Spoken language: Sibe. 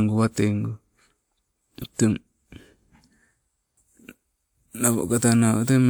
wateego. Tang, napo kata nau tee